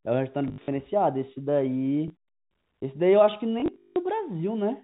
É um restaurante diferenciado, esse daí... Esse daí eu acho que nem tem no Brasil, né?